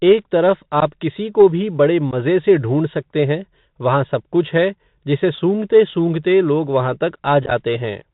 एक तरफ़ आप किसी को भी बड़े मज़े से ढ़ूंढ़ सकते हैं, वहां सब कुछ है, जिसे सूंघते सूंघते लोग वहां तक आ जाते हैं